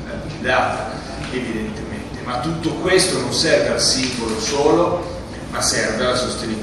eh, big data evidentemente ma tutto questo non serve al singolo solo, ma serve alla sostenibilità